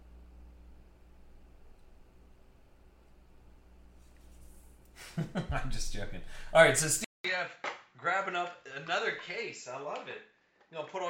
I'm just joking. All right, so Stevie F grabbing up another case. I love it. You know, put all